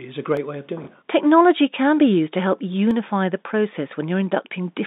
is a great way of doing that. Technology can be used to help unify the process when you're inducting